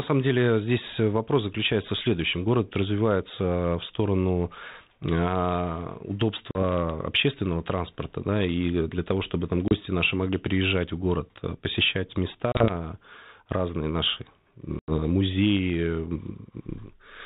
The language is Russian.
самом деле здесь вопрос заключается в следующем. Город развивается в сторону а, удобства общественного транспорта, да, и для того, чтобы там гости наши могли приезжать в город, э, посещать места разные наши, э, музеи,